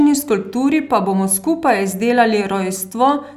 skulpturi pa bomo skupaj izdelali rojstvo